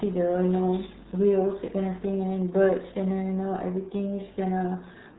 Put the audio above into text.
see the you know whales that kind of thing and birds and then you know everything is gonna